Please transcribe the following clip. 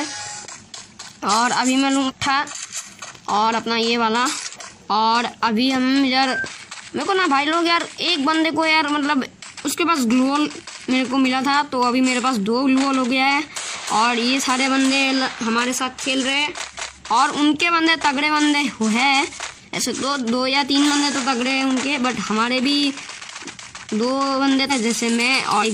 और अभी मैं लूँगा कट्ठा और अपना ये वाला और अभी हम इधर मेरे को ना भाई लोग यार एक बंदे को यार मतलब उसके पास ग्लूअल मेरे को मिला था तो अभी मेरे पास दो ग्लूअल हो गया है और ये सारे बंदे हमारे साथ खेल रहे हैं और उनके बंदे तगड़े बंदे हैं ऐसे तो दो या तीन बंदे तो तगड़े हैं उनके बट हमारे भी दो बंदे हैं जैसे मैं एक